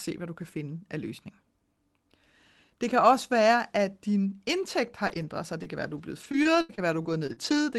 se, hvad du kan finde af løsning. Det kan også være, at din indtægt har ændret sig. Det kan være, at du er blevet fyret, det kan være, at du er gået ned i tid, det